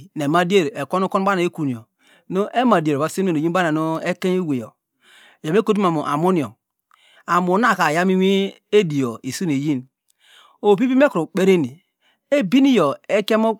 nu emadier ekon ikon bamu ekunyo nu emadiar ovaseminen bamanu ekeuny eweyo iyo mekolutuman amungo amunaka igamu inni ediyo iyin ovivimu mekuru kperieni ebiniyo ekien